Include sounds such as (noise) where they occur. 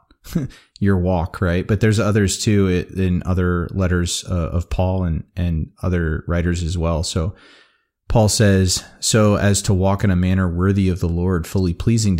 (laughs) your walk, right? But there's others too in other letters uh, of Paul and and other writers as well. So Paul says, "So as to walk in a manner worthy of the Lord, fully pleasing